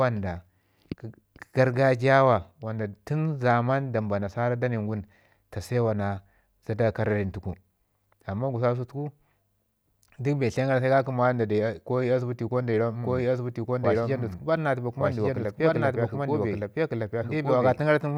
wanda kə gargajiyawa wanda tun zaman danba nasara da nai ngun ta se wa na zada kararin tuku. Amman gususku kasau tuku duk bee tlengaran se ka kəmi ma da da ii asbiti ko dayi rawan umm- umm wa ci jundu tuku baal na atu bai kuma ndawa kəlapiya kəlapiya go bee in de waka tun garan